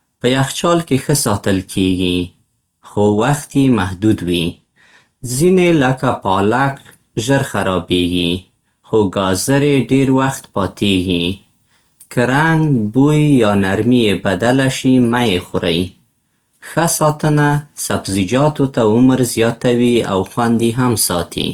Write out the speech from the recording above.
په یخچال کې ښه ساتل کېږي، خو وخت يې محدود وي. ځینې لکه پالک ژر خرابېږي، خو ګازرې ډېر وخت پاتیږي. که رنګ، بوی یا نرمي یې بدله شي، مه یې خورئ. ښه ساتنه سبزیجاتو ته عمر زیاتوي او خوند يې هم ساتي.